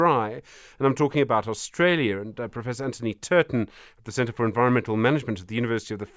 dry. And I'm talking about Australia. And uh, Professor Anthony Turton at the Centre for Environmental Management at the University of the